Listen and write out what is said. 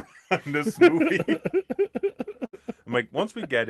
Branagh in this movie. I'm like, once we get